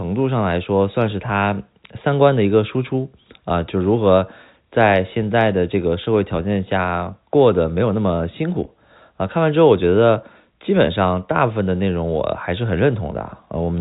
程度上来说，算是他三观的一个输出啊，就如何。在现在的这个社会条件下，过得没有那么辛苦啊！看完之后，我觉得基本上大部分的内容我还是很认同的。啊。我们